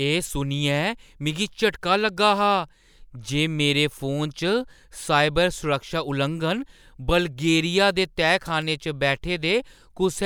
एह् सुनियै मिगी झटका लग्गा हा जे मेरे फोनै च साइबर सुरक्षा लुआंघन बल्गेरिया दे तैह्खाने च बैठे दे कुसै